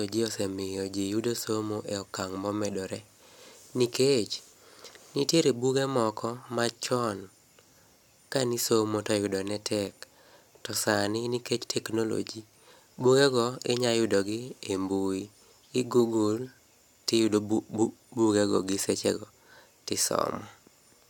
osemiyo jii yudo somo e okang' momedore. Nikech, nitiere buge moko machon kanisomo to yudo ne tek. To sani nikech teknoloji bugego, inyayudogi e mbui. Igoogle ti yudo bu bu bugego giseche go tisomo.